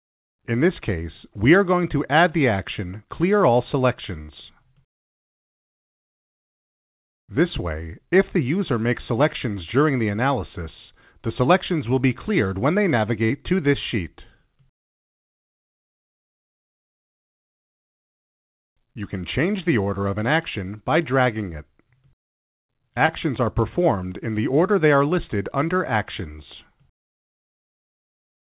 In this case, we are going to add the action clear all selections. This way, if the user makes selections during the analysis, the selections will be cleared when they navigate to this sheet. You can change the order of an action by dragging it. Actions are performed in the order they are listed under Actions.